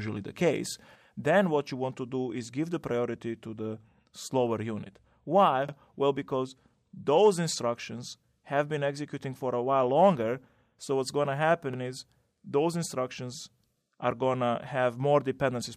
usually the case then what you want to do is give the priority to the slower unit. Why? Well, because those instructions have been executing for a while longer. So what's going to happen is those instructions are going to have more dependencies